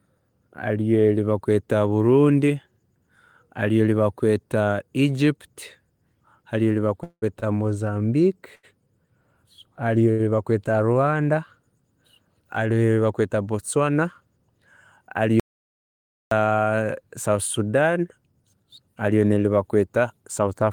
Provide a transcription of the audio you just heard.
hariyo eribakweta Burundi, hariyo eribakweta Egypt, hariyo eribakweta Mozambique, hariyo eribakweta Rwanda, hariyo eribakweta Botswana, hariyo South Sudan, hariyo neribakweta South